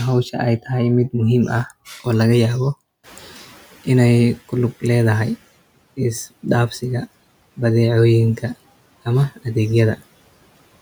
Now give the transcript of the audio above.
hawshaasi tahay mid muhiim ah, laga yaabo in ay la xiriirto is-dhaafsiga badeecooyinka, adeegyada suuq-geynta, ama xaflad dhaqameed.